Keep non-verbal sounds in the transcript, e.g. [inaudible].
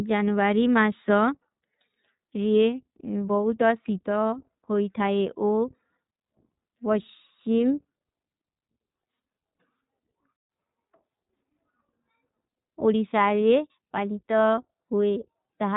ଜନଵାରୀ ମାସା, ଭୌଵତା ସିତା ହୋଈ ଥାଯେ ଓ, ଵଶ୍ଚିମ [hesitation] ଓରିସାରେ ବାଲିତା ହୋଈ ତହାଁ